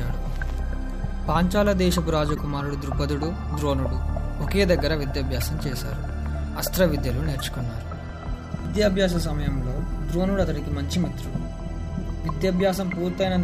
పాంచాల దేశపు రాజకుమారుడు ద్రుపదుడు ద్రోణుడు ఒకే దగ్గర విద్యాభ్యాసం చేశారు అస్త్ర విద్యలు నేర్చుకున్నారు విద్యాభ్యాస సమయంలో ద్రోణుడు అతడికి మంచి మిత్రుడు విద్యాభ్యాసం పూర్తయినంత